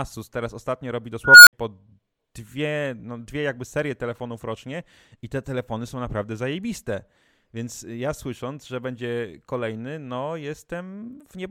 Asus teraz ostatnio robi dosłownie po dwie, no, dwie jakby serie telefonów rocznie i te telefony są naprawdę zajebiste. Więc ja słysząc, że będzie kolejny, no jestem w niebo